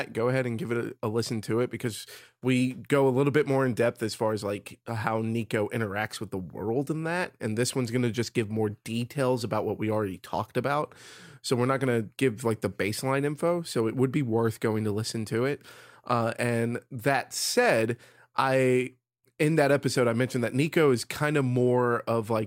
go ahead and give it a, a, listen to it because we go a little bit more in depth as far as like how Neeko interacts with the world in that. And this one's gonna just give more details about what we already talked about. So we're not gonna give like the baseline info. So it would be worth going to listen to it. Uh, and that said, I in that episode, I mentioned that Neeko is kind of more of like,